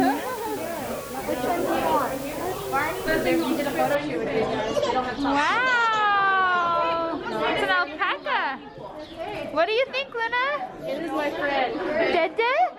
one do you want? Wow! It's an alpaca. What do you think, Luna? It is my friend. Dede?